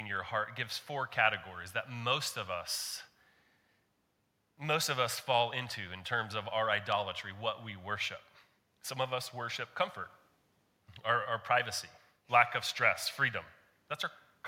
Your Heart, gives four categories that most of us most of us fall into in terms of our idolatry, what we worship. Some of us worship comfort our, our privacy, lack of stress, freedom. That's our